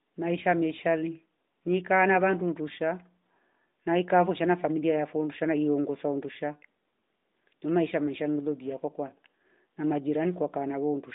Maisha meshali nika nava vandundusha naikavo shana familia yafo undusha naiyo ongoza undusha mmaisha maisha mlolia kwakwa na mjairani kwaka wondusha